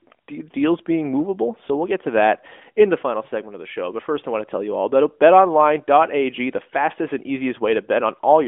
deals being movable. So we'll get to that in the final segment of the show. But first, I want to tell you all about betonline.ag, the fastest and easiest way to bet on all your